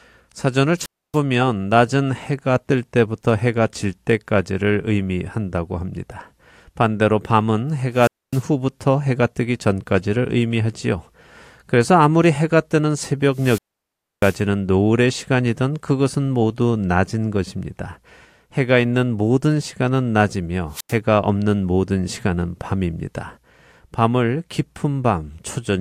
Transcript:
사전을 찾아보면 낮은 해가 뜰 때부터 해가 질 때까지를 의미한다고 합니다. 반대로 밤은 해가 후부터 해가 뜨기 전까지를 의미하지요. 그래서 아무리 해가 뜨는 새벽녘이든 지는 노을의 시간이든 그것은 모두 낮은 것입니다. 해가 있는 모든 시간은 낮이며 해가 없는 모든 시간은 밤입니다. 밤을 깊은 밤, 초저녁,